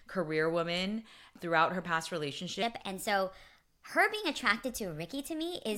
career woman throughout her past relationship. And so her being attracted to Ricky to me is